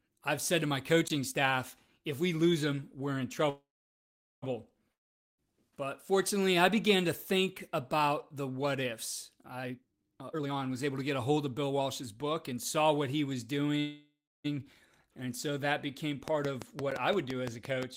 I've said to my coaching staff, if we lose him, we're in trouble. But fortunately, I began to think about the what ifs. I uh, early on was able to get a hold of Bill Walsh's book and saw what he was doing. And so that became part of what I would do as a coach.